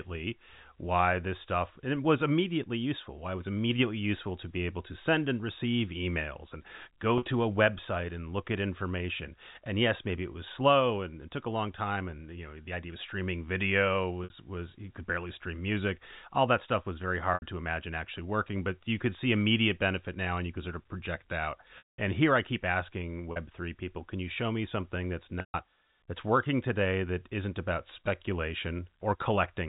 why this stuff and it was immediately useful why it was immediately useful to be able to send and receive emails and go to a website and look at information and yes maybe it was slow and it took a long time and you know the idea of streaming video was was you could barely stream music all that stuff was very hard to imagine actually working but you could see immediate benefit now and you could sort of project out and here i keep asking web3 people can you show me something that's not that's working today that isn't about speculation or collecting